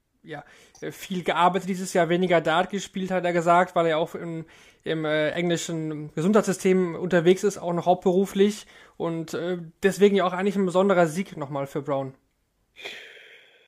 ja viel gearbeitet dieses Jahr, weniger Dart gespielt, hat er gesagt, weil er auch im, im äh, englischen Gesundheitssystem unterwegs ist, auch noch hauptberuflich. Und äh, deswegen ja auch eigentlich ein besonderer Sieg nochmal für Brown.